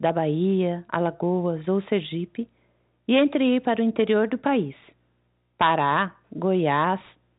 da Bahia, Alagoas ou Sergipe, e entre ir para o interior do país, Pará, Goiás,